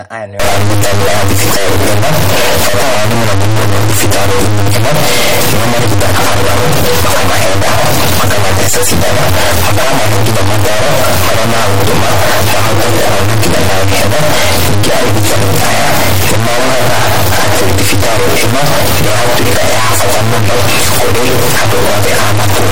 aya nĩo arigitani a thibitarĩ ĩno. Bata wao nĩ mũnene mũno thibitarĩ-inĩ ĩno, nĩo marigitaga arũaru, makamahe ndawa, makamatheca cindano, makamahe nginya mataro, marĩa magũtũma, mahote kũhona kinya naihenya, ningĩ arigitani aya nĩmaroraga atĩ thibitarĩ ĩno, nĩyatuĩka ya bata mũno kũrĩ andũ othe a matũra,